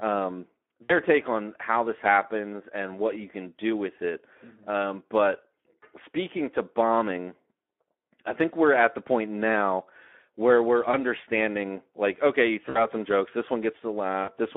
um their take on how this happens and what you can do with it. Mm-hmm. Um, but speaking to bombing, I think we're at the point now where we're understanding like okay you throw out some jokes this one gets to laugh this